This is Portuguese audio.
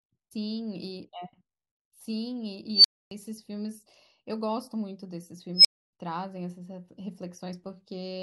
Sim, Sim, e, esses filmes, eu gosto muito desses filmes trazem essas ref- reflexões, porque